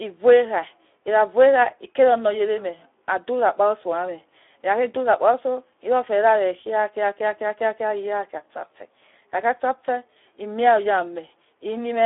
ivora ikha wona ikere ole yereme aidukpa ilso aime ikhaghe dura kpa useh ighe rawe kha kha kha ikue safe ikhaghe safe imiaya veme